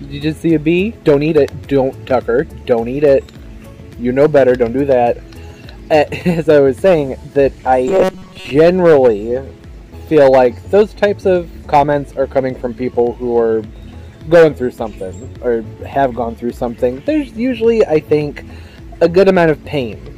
you just see a bee, don't eat it. Don't, Tucker, don't eat it. You know better, don't do that. Uh, as I was saying, that I uh, generally feel like those types of comments are coming from people who are going through something or have gone through something. There's usually, I think, a good amount of pain